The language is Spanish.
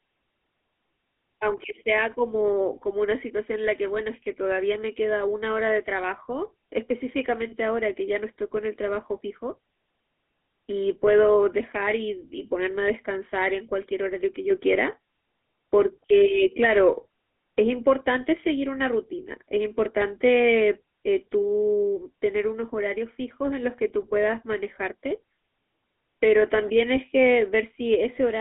Aunque sea como, como una situación en la que, bueno, es que todavía me queda una hora de trabajo, específicamente ahora que ya no estoy con el trabajo fijo y puedo dejar y, y ponerme a descansar en cualquier horario que yo quiera porque, claro, es importante seguir una rutina, es importante eh, tú tener unos horarios fijos en los que tú puedas manejarte, pero también es que ver si ese